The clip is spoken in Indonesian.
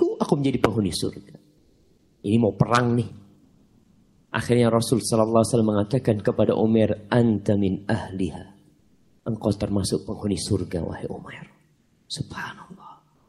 aku menjadi penghuni surga. Ini mau perang nih. Akhirnya Rasul sallallahu alaihi wasallam mengatakan kepada Umar, "Anta min ahliha." engkau termasuk penghuni surga wahai Umar. Subhanallah.